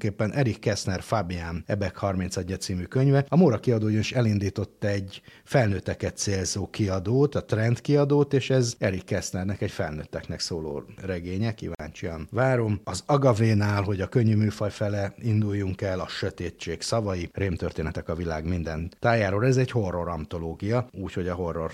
Erik Kessner Fabian Ebek 31 című könyve. A Móra kiadó kiadó és elindított egy felnőtteket célzó kiadót, a Trend kiadót, és ez Erik Kesznernek egy felnőtteknek szóló regénye, kíváncsian várom. Az Agavénál, hogy a könnyű műfaj fele induljunk el, a sötétség szavai, rémtörténetek a világ minden tájáról. Ez egy horror antológia, úgyhogy a horror